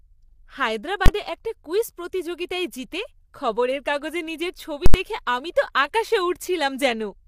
হায়দ্রাবাদে একটা ক্যুইজ প্রতিযোগিতায় জিতে খবরের কাগজে নিজের ছবি দেখে আমি তো আকাশে উড়ছিলাম যেন!